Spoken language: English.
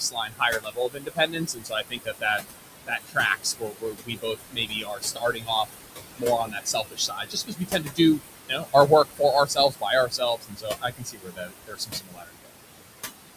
baseline higher level of independence, and so I think that that that tracks where we both maybe are starting off more on that selfish side, just because we tend to do you know our work for ourselves by ourselves, and so I can see where the, there's some similarity there.